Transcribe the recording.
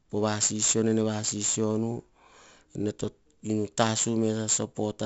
Poh vasisio nene vasisio nu ene to enu tasu ve sasa o potana